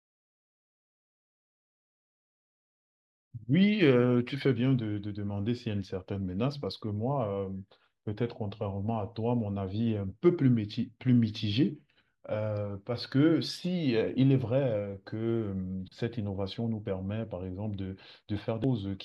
Oui, euh, tu fais bien de, de demander s'il y a une certaine menace parce que moi, euh, peut-être contrairement à toi, mon avis est un peu plus, miti- plus mitigé euh, parce que si euh, il est vrai euh, que euh, cette innovation nous permet, par exemple, de, de faire des choses